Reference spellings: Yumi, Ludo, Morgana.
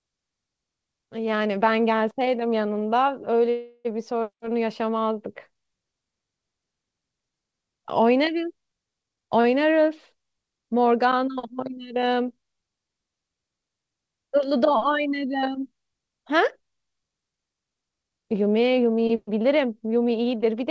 Yani ben gelseydim yanında öyle bir sorunu yaşamazdık. Oynarız, oynarız. Morgana oynarım. Ludo oynarım. Ha? Yumi, Yumi'yi bilirim. Yumi iyidir. Bir